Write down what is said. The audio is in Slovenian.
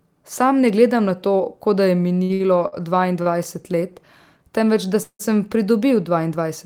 Sam ne gledam na to, kot da je minilo dvaindvajset let, temveč da sem pridobil dvaindvajset